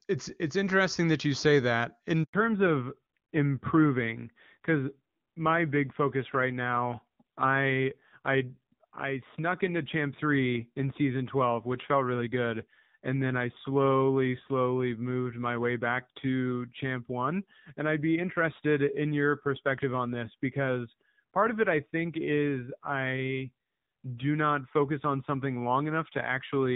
it's it's interesting that you say that in terms of improving because my big focus right now i i i snuck into champ 3 in season 12 which felt really good and then I slowly, slowly moved my way back to Champ One. And I'd be interested in your perspective on this because part of it, I think, is I do not focus on something long enough to actually